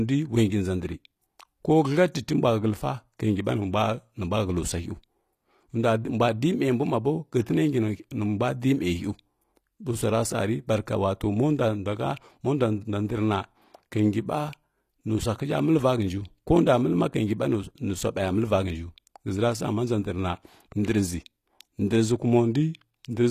unagi nʒa ndrə ka ghə atiti mbula həlisa kagi banimbwa həli suahiu mbwa di məbuma bo shtinagi nibwadi məhəu usarasari barka ulato modva dahə modua ndrəna kaisiɓa nusahiʒɦa məlva hənsa ko ndaa məlma kansiba nu swaɓayu məlva hənsu ʒhəʒi rasa ma nʒhə ndrna ndrʒə ndrʒə kumondui ndrʒə